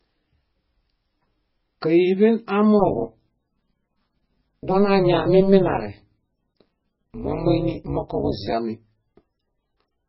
Káiḃen amooġo donañamiminale, momuinimokoġuziami.